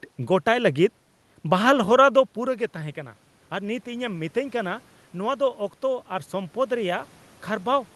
ᱜᱚᱴᱟᱭ ᱞᱟᱹᱜᱤᱫ ᱵᱟᱦᱟᱞ ᱦᱚᱨᱟᱫᱚ ᱯᱩᱨᱟᱹᱜᱮ ᱛᱟᱦᱮᱸ ᱠᱟᱱᱟ ᱟᱨ ᱱᱤᱛ ᱤᱧᱮᱢ ᱢᱮᱛᱟᱧ ᱠᱟᱱᱟ ᱱᱚᱶᱟ ᱫᱚ ᱚᱠᱛᱚ ᱟᱨ ᱥᱚᱢᱯᱚᱫᱽ ᱨᱮᱭᱟᱜ ᱠᱷᱟᱨᱵᱟᱣ